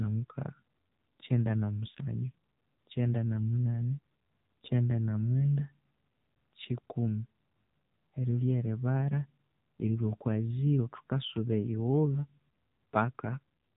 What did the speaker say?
mukagha, kyenda na musangyu, kyenda na munani, kyenda na mwenda, kyikumi eryo ryeribare erilhwa okwa zero thukasuba eyighuba paka